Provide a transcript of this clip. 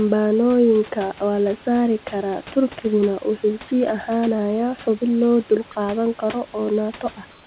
Bambaanooyinka waa la saari karaa, Turkiguna wuxuu sii ahaanayaa xubin loo dulqaadan karo oo Nato ah.